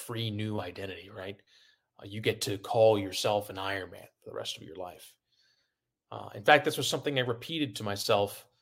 free new identity, right? Uh, you get to call yourself an Ironman for the rest of your life. Uh, in fact, this was something I repeated to myself